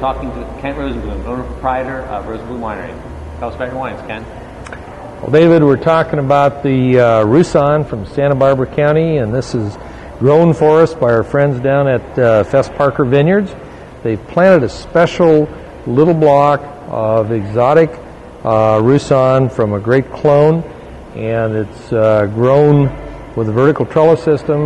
talking to Kent Rosenblum, owner and proprietor of Rosenblum Winery. Tell us about your wines, Ken. Well, David, we're talking about the uh, Roussanne from Santa Barbara County, and this is grown for us by our friends down at uh, Fess Parker Vineyards. They've planted a special little block of exotic uh, Roussanne from a great clone, and it's uh, grown with a vertical trellis system,